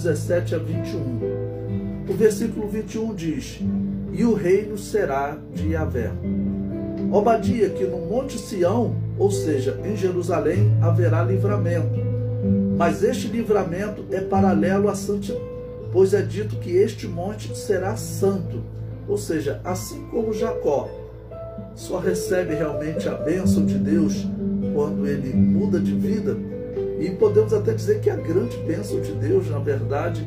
17 a 21. O versículo 21 diz: E o reino será de Yahvé. Obadias que no Monte Sião, ou seja, em Jerusalém, haverá livramento. Mas este livramento é paralelo à santidade, pois é dito que este monte será santo, ou seja, assim como Jacó só recebe realmente a bênção de Deus quando ele muda de vida, e podemos até dizer que a grande bênção de Deus, na verdade,